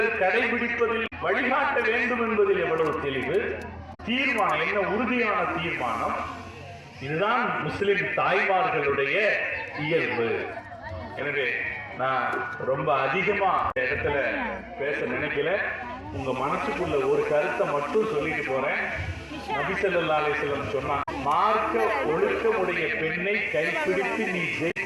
கடைபிடிப்பதில் வழிகாட்ட வேண்டும் என்பதில் எவ்வளவு தெளிவு தீர்மானம் என்ன உறுதியான தீர்மானம் இதுதான் முஸ்லிம் தாய்மார்களுடைய இயல்பு எனவே நான் ரொம்ப அதிகமா இடத்துல பேச நினைக்கல உங்க மனசுக்குள்ள ஒரு கருத்தை மட்டும் சொல்லிட்டு போறேன் நபிசல்லா அலிசல்லம் சொன்னாங்க மார்க்க ஒழுக்கமுடைய பெண்ணை கைப்பிடித்து நீ ஜெயிச்சுக்க